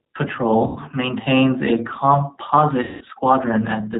Patrol maintains a composite squadron at